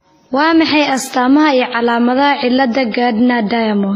Waa maxay astamaha iyo calaamadaha cilada Gardner Diamond ?